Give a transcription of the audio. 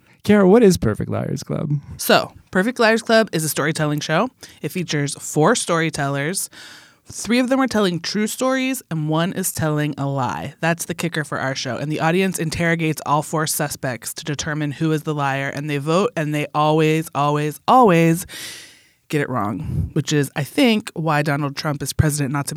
Kara, what is Perfect Liars Club? So, Perfect Liars Club is a storytelling show. It features four storytellers Three of them are telling true stories, and one is telling a lie. That's the kicker for our show. And the audience interrogates all four suspects to determine who is the liar, and they vote, and they always, always, always get it wrong, which is, I think, why Donald Trump is president. Not to